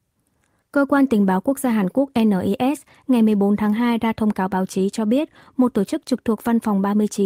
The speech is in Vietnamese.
Cơ quan Tình báo Quốc gia Hàn Quốc NIS ngày 14 tháng 2 ra thông cáo báo chí cho biết một tổ chức trực thuộc Văn phòng 39